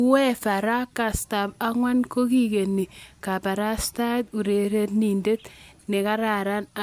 UEFA ra kastab angwan kokigeni kobarasta urerenindet ne kararan